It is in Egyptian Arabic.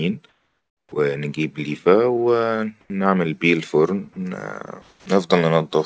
ونجيب ليفه ونعمل بي الفرن نفضل ننضف